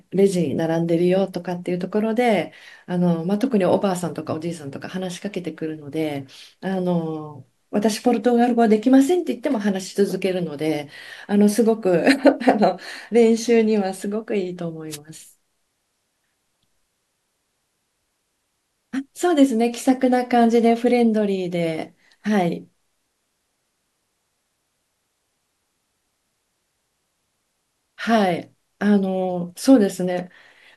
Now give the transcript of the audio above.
レジに並んでるよとかっていうところで、あのまあ、特におばあさんとかおじいさんとか話しかけてくるので、あの私ポルトガル語できませんって言っても話し続けるので、あのすごく あの練習にはすごくいいと思います。あ、そうですね、気さくな感じでフレンドリーで。はい、はい。あの、そうですね。